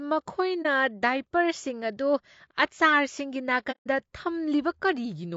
ꯃꯈꯣꯏꯅ ꯗꯥꯏꯄꯔꯁꯤꯡ ꯑꯗꯨ ꯑꯥꯆꯥꯔꯁꯤꯡꯒꯤ ꯅꯥꯀꯟꯗ ꯊꯝꯂꯤꯕ ꯀꯔꯤꯒꯤꯅꯣ?